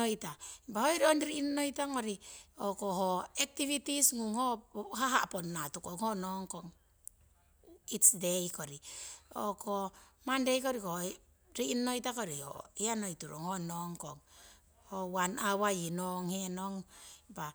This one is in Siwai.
rinono no ita activitiesgung haaha ponnah tukong honongkong each day kovi monday koriko horinonoitakori hianoi turong honongkong. One hour nonghenog